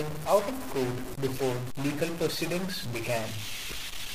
out of court before legal proceedings began.